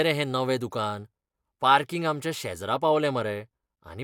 रे हें नवें दुकान? पार्किंग आमच्या शेजरा पावलें मरे, आनी